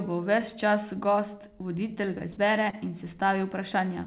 bo ves čas gost, voditelj ga izbere in sestavi vprašanja.